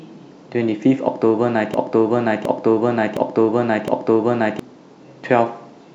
twenty five October nineteen twelve